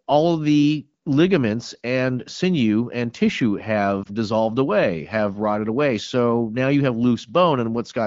all the ligaments and sinew and tissue have dissolved away, have rotted away. So now you have loose bone. And what Scott's